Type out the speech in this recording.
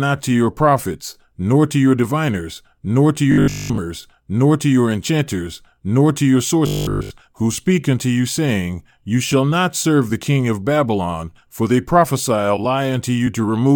not to your prophets, nor to your diviners, nor to your dreamers, nor to your enchanters, nor to your sorcerers, who speak unto you, saying, You shall not serve the king of Babylon, for they prophesy a lie unto you to remove